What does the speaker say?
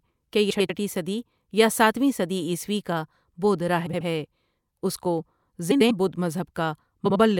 کہ یہ چھٹی صدی یا ساتویں صدی عیسوی کا بدھ راہب ہے اس کو زین بدھ مذہب کا مبلّغ